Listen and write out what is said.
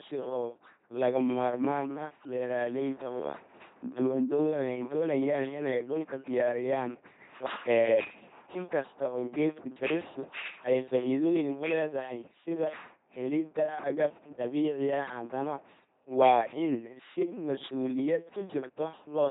taasoo lagama maarmaan u ah beeraleyda marka ay doonayaan in ay dhulka u diyaariyaan wax beerid. Inkasta oo geed jaristu ay faa’iidooyin u leedahay sida helidda agab dabiici ah, haddana waa in si masuuliyadi ku jirto loo